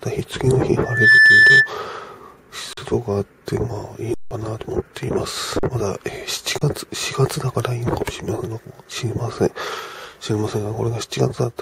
た日、次の日晴れるというと、湿度があって、まあいいかなと思っています。まだ、えー、7月、4月だからいいのかもしれません。知りませんが、これが7月だった